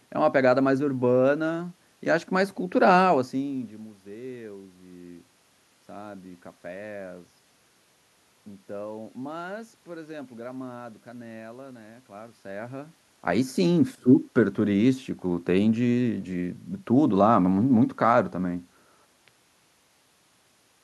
é uma pegada mais urbana e acho que mais cultural, assim, de museus e, sabe, cafés, Então, mas, por exemplo, Gramado, Canela, né? Claro, Serra. Aí sim, super turístico, tem de, de tudo lá, mas mu- muito caro também.